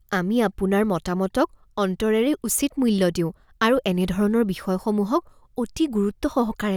আমি আপোনাৰ মতামতক অন্তৰেৰে উচিত মূল্য দিওঁ আৰু এনেধৰণৰ বিষয়সমূহক অতি গুৰুত্বসহকাৰে